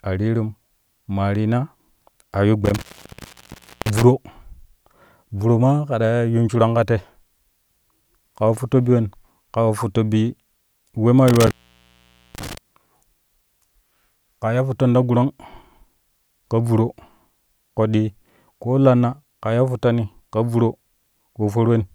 a rirum maa rina a yu gbem vuro, vuro maa ƙe ta yuun shuran ka te ka we futto bi wen ka we futto bi we maa ka iya futton ta gurang ka vuro kabli ko lanna ka iya futtani ka vuro wo for wen